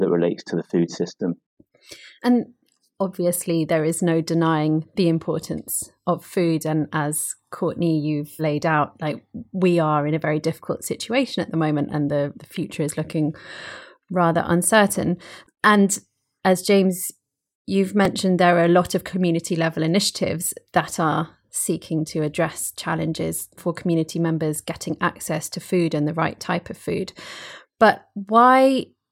that relates to the food system. And obviously there is no denying the importance of food and as courtney you've laid out like we are in a very difficult situation at the moment and the, the future is looking rather uncertain and as james you've mentioned there are a lot of community level initiatives that are seeking to address challenges for community members getting access to food and the right type of food but why